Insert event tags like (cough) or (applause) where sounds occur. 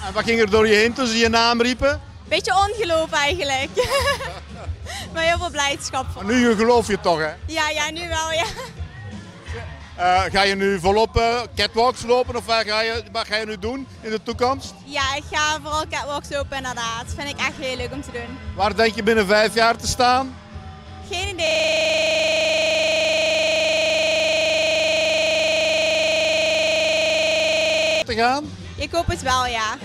en wat ging er door je heen toen ze je naam riepen? Beetje ongeloof eigenlijk. (laughs) maar heel veel blijdschap. Voor. Maar nu geloof je toch hè? Ja, ja, nu wel ja. Eh, ga je nu volop eh, catwalks lopen of waar ga, je, wat ga je nu doen in de toekomst? Ja, ik ga vooral catwalks lopen inderdaad. Dat vind ik echt heel leuk om te doen. Waar denk je binnen vijf jaar te staan? Geen idee. te gaan? Ik hoop het wel, ja.